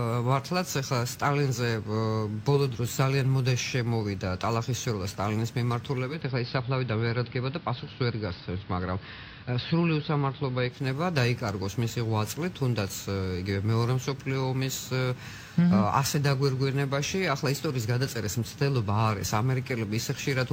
ვართლაც ახლა სტალინზე ბოლო დროს ძალიან მოდეს შემოვიდა ტალახის სიროლა სტალინის მემართულებით, ახლა ის საფლავი და ვერ რადგება და პასუხს ვერ გასცემს, მაგრამ სრული უსამართლობა იქნება დაიკარგოს მისი ღვაწლი თუნდაც იგივე მეორე მსოფლიო ომის ასე დაგვირგვინებაში ახლა ისტორიის გადაწერის მცდელობა არის ამერიკელები ისე ხშირად